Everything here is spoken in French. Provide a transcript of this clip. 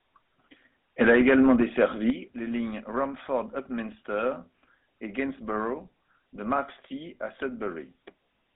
Elle a également desservi les lignes Romford-Upminster et Gainsborough de Marks Tey à Sudbury.